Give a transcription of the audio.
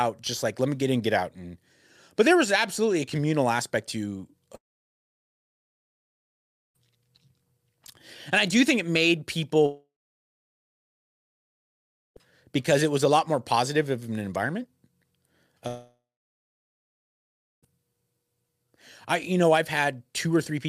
just like let me get in, get out, and but there was absolutely a communal aspect to a And I do think it made people because it was a lot more positive of an environment. I, you know, I've had two or three